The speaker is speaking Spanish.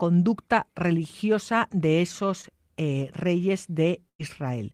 conducta religiosa de esos eh, reyes de Israel.